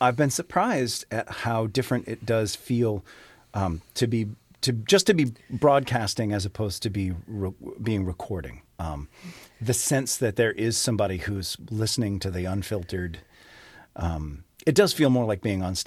i've been surprised at how different it does feel um, to be to just to be broadcasting as opposed to be re- being recording um, the sense that there is somebody who's listening to the unfiltered um, it does feel more like being on